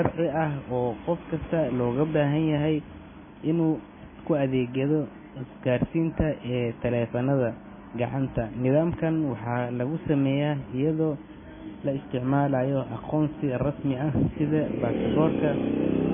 sharci ah oo qof kasta looga baahan yahay inuu ku xaqiijiyo aqoonsigiisa marka uu isticmaalayo adeegyada isgaarsiinta ee taleefannada gacanta. Nidaamkan waxaa lagu sameeyaa iyadoo la isticmaalayo aqoonsi rasmi ah sida baasaboorka